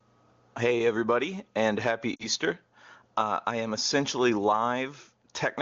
Hey, everybody, and happy Easter. Uh, I am essentially live technically